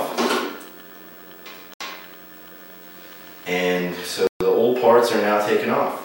off. And so the old parts are now taken off.